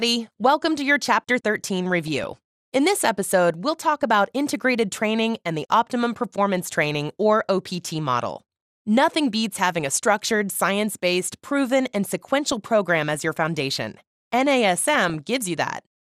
welcome to your Chapter 13 review. In this episode, we'll talk about integrated training and the Optimum Performance Training, or OPT, model. Nothing beats having a structured, science based, proven, and sequential program as your foundation. NASM gives you that.